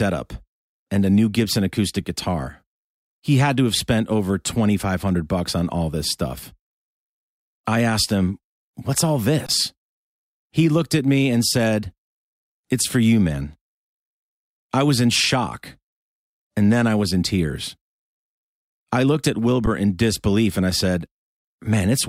setup, and a new Gibson acoustic guitar. He had to have spent over 2500 bucks on all this stuff. I asked him, "What's all this?" He looked at me and said, "It's for you, man." I was in shock, and then I was in tears. I looked at Wilbur in disbelief and I said, "Man, it's